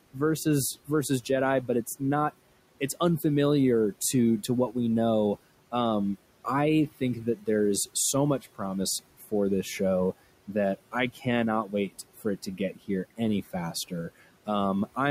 versus versus Jedi, but it's not it's unfamiliar to to what we know. Um, I think that there's so much promise for this show that I cannot wait for it to get here any faster. Um,